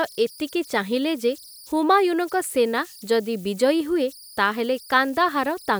ଏତିକି ଚାହିଁଲେ ଯେ ହୁମାୟୁନଙ୍କ ସେନା ଯଦି ବିଜୟୀ ହୁଏ, ତା'ହେଲେ କାନ୍ଦାହାର